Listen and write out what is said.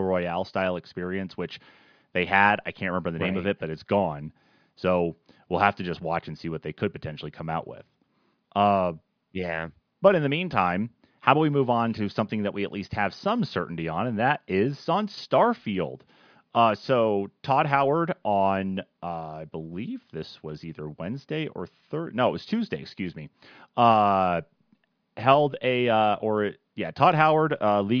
royale style experience, which they had. I can't remember the name right. of it, but it's gone. So we'll have to just watch and see what they could potentially come out with. Uh, yeah. But in the meantime, how about we move on to something that we at least have some certainty on, and that is on Starfield. Uh, so Todd Howard on, uh, I believe this was either Wednesday or third. No, it was Tuesday. Excuse me. Uh, held a uh, or yeah, Todd Howard uh,